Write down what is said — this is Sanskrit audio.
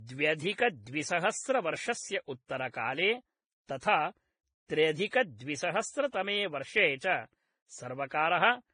द्व्यधिकद्विसहस्रवर्षस्य उत्तरकाले तथा त्र्यधिकद्विसहस्रतमे वर्षे च सर्वकारः